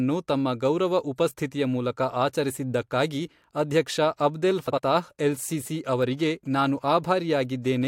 ತಮ್ಮ ಗೌರವ ಉಪಸ್ಥಿತಿಯ ಮೂಲಕ ಆಚರಿಸಿದ್ದಕ್ಕಾಗಿ ಅಧ್ಯಕ್ಷ ಅಬ್ದೆಲ್ ಫತಾಹ್ ಎಲ್ ಸಿಸಿ ಅವರಿಗೆ ನಾನು ಆಭಾರಿಯಾಗಿದ್ದೇನೆ